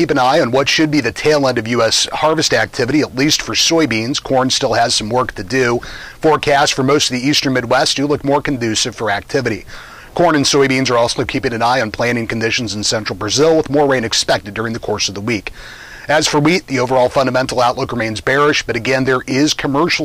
keep an eye on what should be the tail end of U.S. harvest activity, at least for soybeans. Corn still has some work to do. Forecasts for most of the eastern Midwest do look more conducive for activity. Corn and soybeans are also keeping an eye on planting conditions in central Brazil, with more rain expected during the course of the week. As for wheat, the overall fundamental outlook remains bearish, but again, there is commercial